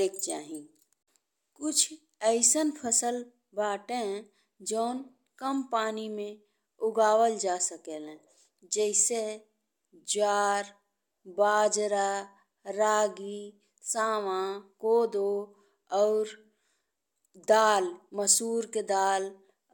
के चाहिए। कुछ अइसन फसल बाटे जौन कम पानी में उगावल जा सकेले जैसे ज्वार, बाजरा, रागी, सावा, कोदो और दल, मसूर के दल